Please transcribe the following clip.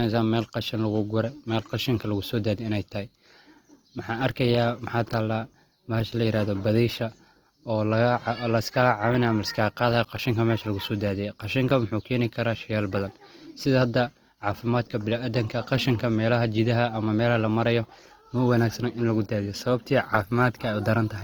meel qashin lagu gure, meel qashinka lagu soo dadiye inaay tahay, mxaan arkayaa waxaa taala bahasha layiraahdo badiisha, oo laiskaaga caawinaayo ama lasikaaga qaadayo qashinka meesha lagu soo daadiye, qashinka wuxuu keeni karaa sheeyal badan sidha hada cafimaadka biniadamka qashinka meelaha jidaha ama meelaha lamarayo ma wanaagsano in lagu daadiyo sababta ayaa ah cafimaadka daran,